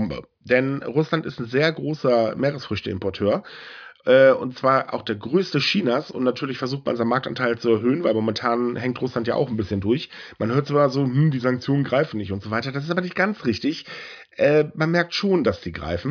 Bombe. Denn Russland ist ein sehr großer Meeresfrüchteimporteur. Äh, und zwar auch der größte Chinas. Und natürlich versucht man seinen Marktanteil zu erhöhen, weil momentan hängt Russland ja auch ein bisschen durch. Man hört zwar so, hm, die Sanktionen greifen nicht und so weiter. Das ist aber nicht ganz richtig. Äh, man merkt schon, dass die greifen.